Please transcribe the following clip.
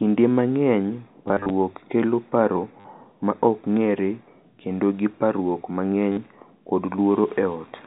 Kinde mang’eny, parruok kelo paro ma ok ng’ere, bedo gi parruok mang’eny, kod luoro e ot.